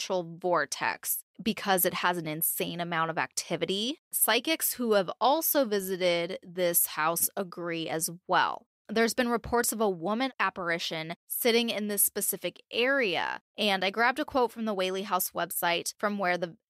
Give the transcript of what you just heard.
vortex because it has an insane amount of activity. Psychics who have also visited this house agree as well. There's been reports of a woman apparition sitting in this specific area. And I grabbed a quote from the Whaley House website from where the,